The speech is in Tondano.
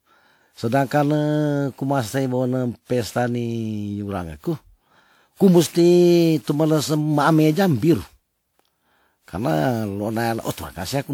sedangkan ne kumaas sei bone pesta ni wurang aku kumusti temenesem maam mejam biru karna lonael o tuan kasea